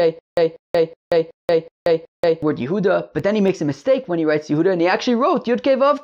word Yehuda, but then he makes a mistake when he writes Yehuda, and he actually wrote Yud Vavke.